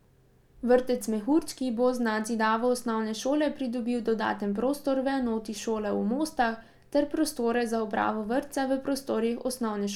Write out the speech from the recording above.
Vrtec Mehurčki bo z nadzidavo osnovne šole pridobil dodaten prostor v enoti šole v Mostah ter prostore za upravo vrtca v prostorih osnovne